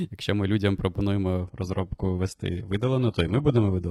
якщо ми людям пропонуємо розробку вести видалено, то і ми будемо видалено